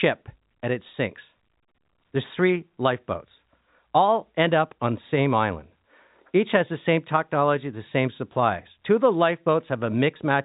ship and it sinks. There's three lifeboats. All end up on same island. Each has the same technology, the same supplies. Two of the lifeboats have a mixed match